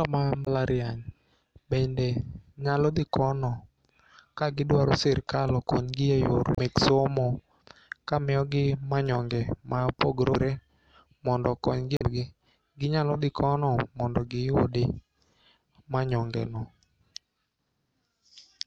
ma mbalariany bende nyalo thi kono, ka gi dwaro sirikal okonygie e yore meg somo kamiyogi manyong'e ma opogore mondo okonygie sombgi, ginyalo thi kono mondo giyudi e manyong'eno